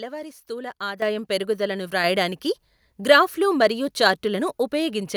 నెలవారీ స్థూల ఆదాయం పెరుగుదలను వ్రాయడానికి, గ్రాఫ్లు మరియు చార్టులను ఉపయోగించండి.